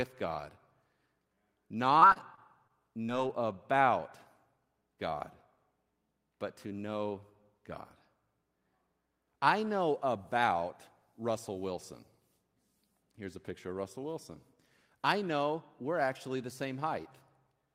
with God. Not know about God, but to know God. I know about Russell Wilson. Here's a picture of Russell Wilson. I know we're actually the same height.